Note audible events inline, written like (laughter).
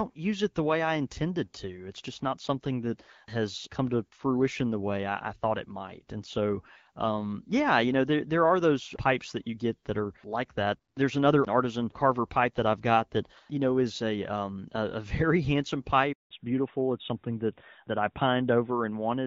don't use it the way I intended to. It's just not something that has come to fruition the way I, I thought it might. And so, um, yeah, you know, there, there are those pipes that you get that are like that. There's another artisan carver pipe that I've got that, you know, is a, um, a, a (laughs) very handsome pipe. It's beautiful. It's something that, that I pined over and wanted.